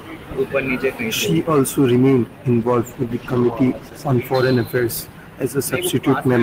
She also remained involved with the Committee on Foreign Affairs as a substitute